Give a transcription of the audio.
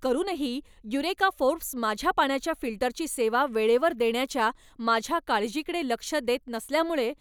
करूनही Eureka Forbes माझ्या पाण्याच्या फिल्टरची सेवा वेळेवर देण्याच्या माझ्या काळजीकडे लक्ष देत नसल्यामुळे